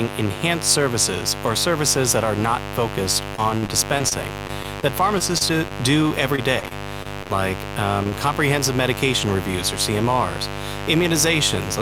enhanced services or services that are not focused on dispensing that pharmacists do every day like um, comprehensive medication reviews or CMRs, immunizations,